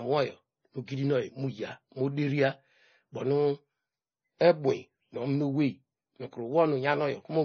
enanwiyo gidinoyi muya derna bonu ebum ominorey nukra won oru unyanoyi novo